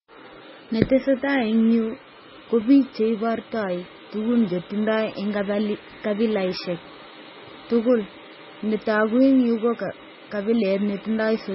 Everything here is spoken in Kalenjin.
Ne tesetai en yu ko biik che ibortoi tugun che tindoi en kabilaishek tugul. Nitogu en yu ko kabilet ne tindoi